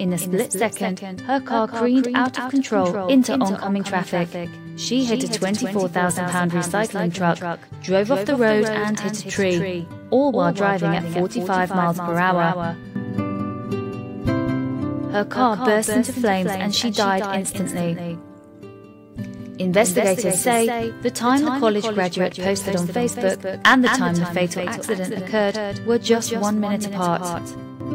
In a split second, her car careened out of control into oncoming traffic. She hit a £24,000 recycling truck, drove off the road, and hit a tree all while driving at 45 miles per hour. Her car burst into flames and she died instantly. Investigators say the time the college graduate posted on Facebook and the time the fatal accident occurred were just one minute apart.